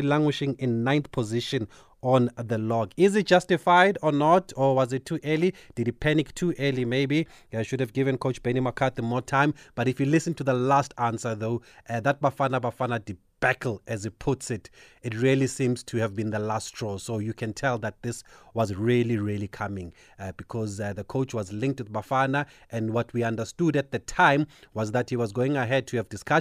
languishing in ninth position on the log. Is it justified or not? Or was it too early? Did he panic too early? Maybe I should have given Coach Benni McCarthy more time. But if you listen to the last answer, though, uh, that Bafana Bafana debate as he puts it, it really seems to have been the last straw. So you can tell that this was really, really coming uh, because uh, the coach was linked with Bafana. And what we understood at the time was that he was going ahead to have discussions